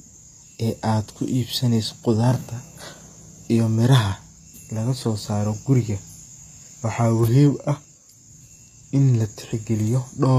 ee aad ku ibsaneyao iyo miraha suqa lagaso ibiye waxee muhiim u tahay in la tix galiyo dor